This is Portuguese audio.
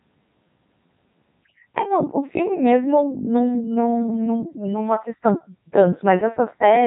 É, não, o filme mesmo não, não, não, não assisto tan- tantos, mas essa série,